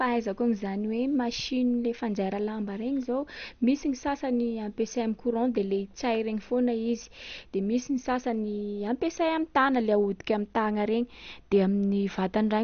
fahaizako an’zany hoe machine le fanajaira lamba regny zao, misy ny sasany ampesay am'courant, de le itsay regny foana izy. De misy ny sasany ampesay am'tàna le ahodiky am'tana regny. De amin’ny vatan’ny raha